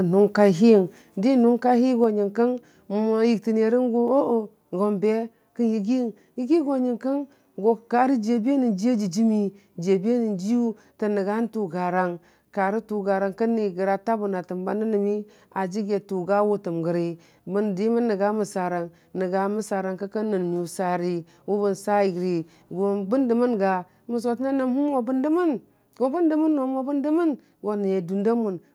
nʊng kai hiyəng di nʊng kai hiyəng ko nyənkəng mo n yəktə nerəng go ooo be, kən yəgiyəng, yəgi ko nyən kəng go karə jiya be nənjin nʊra dəjimmi, jiya ba nən jiyʊ tə nənga tʊgurang karə tʊgurung kə nigəra tun təm ba nənəm a jəge tʊga wʊtəm gəri mən di mən nənga məsarang nənya məsarang kə kən nən nyu sari wʊbən rəgi go bən dəmən ga kəmə sʊtənnə nəmhəm mo bən dəmən go bəm dəmən no bən dəmən go nəye dʊnda mʊn,